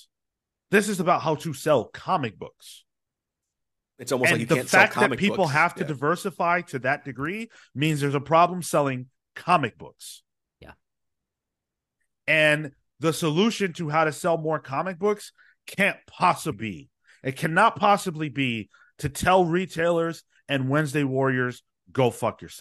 This is about how to sell comic books. It's almost and like the fact that people books. have to yeah. diversify to that degree means there's a problem selling comic books. Yeah. And the solution to how to sell more comic books can't possibly be. It cannot possibly be to tell retailers and Wednesday Warriors, go fuck yourself.